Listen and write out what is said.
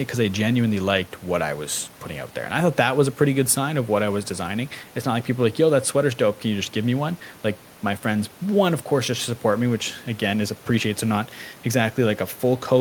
because they genuinely liked what I was putting out there. And I thought that was a pretty good sign of what I was designing. It's not like people like, yo, that sweater's dope. Can you just give me one? Like my friends, one, of course, just support me, which again is appreciated. So not exactly like a full